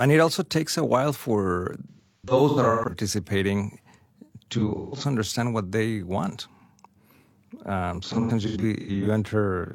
and it also takes a while for those that are participating to also understand what they want. Um, sometimes you, be, you enter